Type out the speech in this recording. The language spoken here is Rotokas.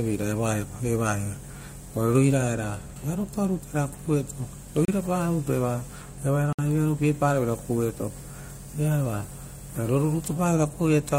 eva ia uvare roira era rearopie to a rutu era koueto, roirapa rutu eva oaia raga vearo piepareveira era koueto, vearovira evaia oaia roru rutu paveira